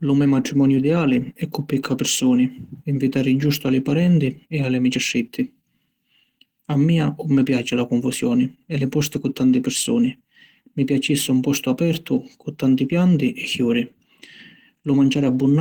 Lu me matrimoniu ideali è cu picca pirsuni, invitari giustu a li parenti e li amici stritti. A mia ‘un mi piaci la confusioni e li posti cu tanti pirsuni. Mi piacissi un postu apertu, cu tanti pianti e ciuri. Lu manciari abbunnatu